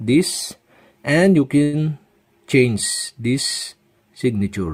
this and you can change this signature.